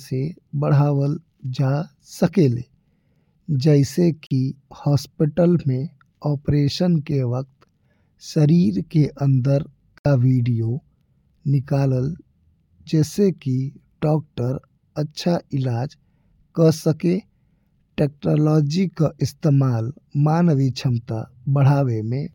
से बढ़ावल जा सकेले। जइसे कि अस्पताल में ऑपरेशन के वक्त शरीर के अंदर का वीडियो निकालल जी से कि डॉक्टर अच्छा इलाज कर सके, टेक्नोलॉजी का इस्तेमाल मानवी क्षमता बढ़ावे में